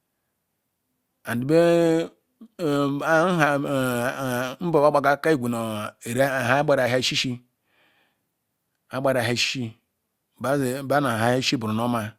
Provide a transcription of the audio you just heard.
and beh mboh wagbaga na kah igore ayigbada ishishi bah badaha lshishi